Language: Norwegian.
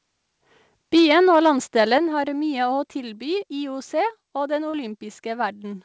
Byen og landsdelen har mye å tilby IOC og den olympiske verden.